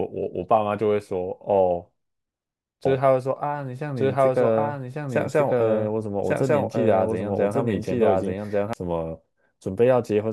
我我爸妈就会说，哦。就是他会说啊，你像你这个，像像我呃，我什么，我这年纪啊，怎样怎样，他们以前都已经什么准备要结婚